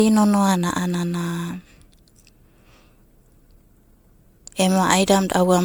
nonoana a'anana ema aidamuda auamuda